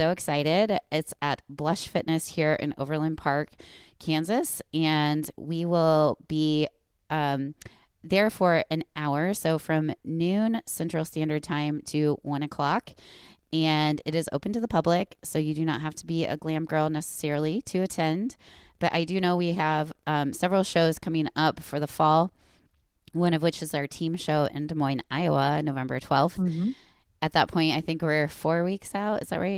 excited! It's at Blush Fitness here in Overland Park, Kansas, and we will be. Um, there for an hour. So from noon Central Standard Time to one o'clock and it is open to the public. So you do not have to be a glam girl necessarily to attend. But I do know we have um, several shows coming up for the fall, one of which is our team show in Des Moines, Iowa, November 12th. Mm-hmm. At that point, I think we're four weeks out. Is that right?